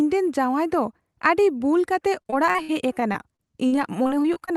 ᱤᱧᱨᱮᱱ ᱡᱟᱶᱟᱭ ᱫᱚ ᱟᱹᱰᱤ ᱵᱩᱞ ᱠᱟᱛᱮ ᱚᱲᱟᱜ ᱮ ᱦᱮᱪ ᱟᱠᱟᱱᱟ ᱾ ᱤᱧᱟᱹᱜ ᱢᱚᱱᱮ ᱦᱩᱭᱩᱜ ᱠᱟᱱᱟ